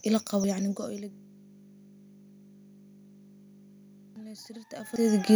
ilaqawo goaa kulagalinaah sarirta afartedha